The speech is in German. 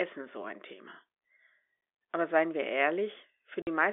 Essen so ein Thema. Aber seien wir ehrlich, für die meisten